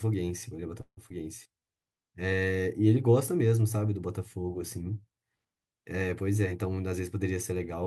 botafoguense. Ele é botafoguense. É, e ele gosta mesmo, sabe, do Botafogo, assim. É, pois é. Então, às vezes poderia ser legal,